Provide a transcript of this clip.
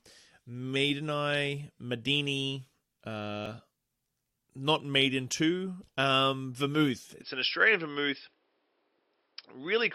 Maidenai, Medini, uh, not Maiden 2, um, Vermouth. It's an Australian Vermouth. Really